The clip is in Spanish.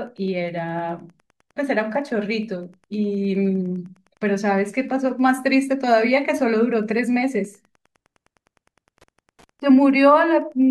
y era, pues era un cachorrito. Y, mm, pero ¿sabes qué pasó más triste todavía? Que solo duró tres meses. Se murió, a la- no